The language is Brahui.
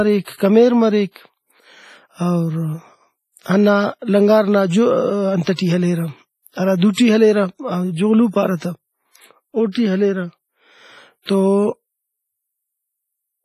مریک کمیر مریک اور ہندا لنگار انت ٹی ہلیرہ ہرا دُوٹی ہلیرہ جُغلو پارہ تہ اوٹی ہلیرہ تو